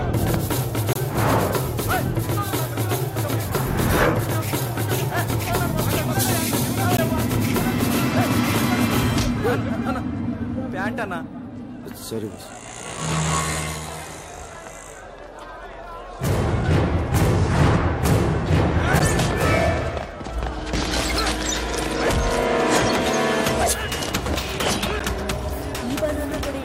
pant అన్నా సరే